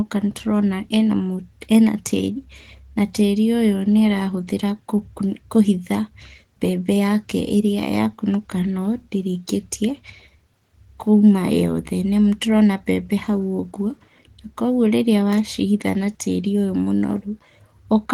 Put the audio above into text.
nĩtũrona ena tĩri, na tĩri ũyũ nĩ arahũthĩra kũhitha mbembe yake ĩrĩa yakunũka no ndĩrĩkĩtie kuma yothe, nĩamu nĩ tũrona mbembe hau ũguo, na kũoguo rĩrĩa wa cihitha natĩrĩ ũyũ mũnoru,